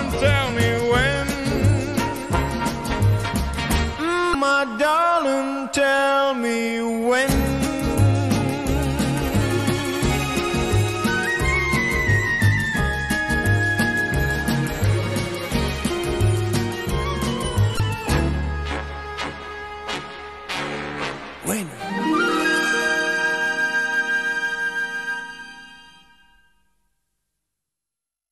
Bueno.